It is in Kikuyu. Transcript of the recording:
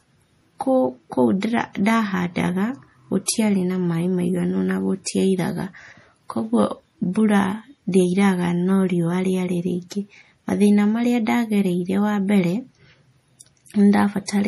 kũ kũu ndĩra ndahandaga, gũtiarĩ na maĩ maiganu na gũtiairaga. Koguo mbura ndĩairaga no riua rĩarĩ rĩingĩ. Mathĩna marĩa ndagereire wa mbere, nĩndabatarĩkanaga